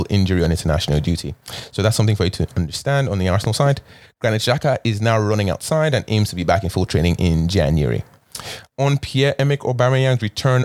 injury on international duty. So that's something for you to understand on the Arsenal side. Granit Xhaka is now running outside and aims to be back in full training in January. On Pierre-Emerick Aubameyang's return